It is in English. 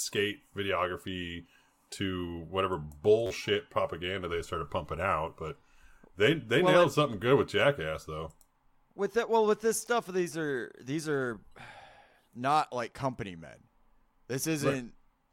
skate videography to whatever bullshit propaganda they started pumping out. But they they well, nailed it, something good with Jackass though. With that, well, with this stuff, these are these are not like company men. This isn't